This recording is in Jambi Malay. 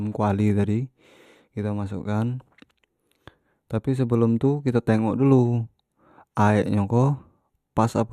kuali kito masuk kan tapi sebelum tu kito tengok dulu aek nyo ko pas apo